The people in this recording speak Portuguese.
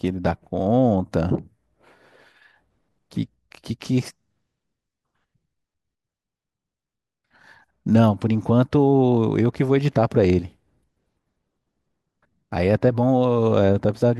ele dá conta. Que, que, que... Não, por enquanto eu que vou editar pra ele. Aí é até bom, eh, eu tô precisando de